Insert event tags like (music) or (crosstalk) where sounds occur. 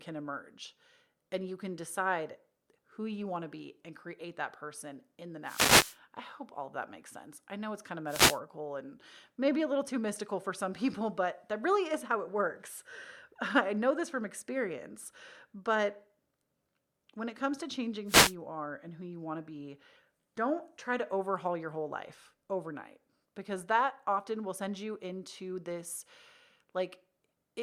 can emerge. And you can decide who you want to be and create that person in the now. I hope all of that makes sense. I know it's kind of metaphorical and maybe a little too mystical for some people, but that really is how it works. (laughs) I know this from experience, but when it comes to changing who you are and who you want to be, don't try to overhaul your whole life overnight because that often will send you into this like